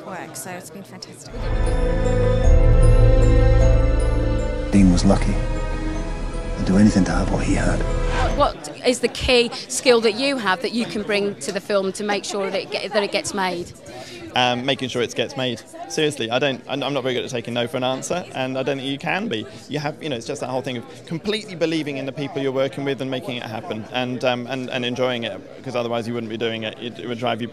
work, so it's been fantastic. Dean was lucky. I'd do anything to have what he had what is the key skill that you have that you can bring to the film to make sure that it, get, that it gets made? Um, making sure it gets made. Seriously, I don't. I'm not very good at taking no for an answer, and I don't think you can be. You have, you know, it's just that whole thing of completely believing in the people you're working with and making it happen, and um, and, and enjoying it, because otherwise you wouldn't be doing it. It, would drive you